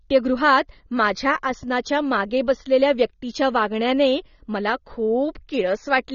नाट्यगृहात माझ्या आसनाच्या मागे बसलेल्या व्यक्तीच्या वागण्याने मला खूप किळस वाटली.